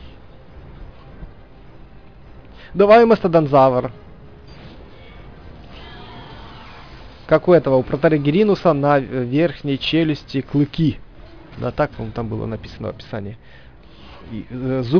Давай, мастодонзавр. Как у этого, у протарегеринуса на верхней челюсти клыки. Да так, по-моему, там было написано в описании. И, э, зубы